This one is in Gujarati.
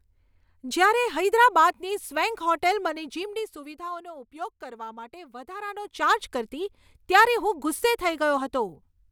જ્યારે હૈદરાબાદની સ્વેંક હોટેલ મને જીમની સુવિધાઓનો ઉપયોગ કરવા માટે વધારાનો ચાર્જ કરતી ત્યારે હું ગુસ્સે થઈ ગયો હતો.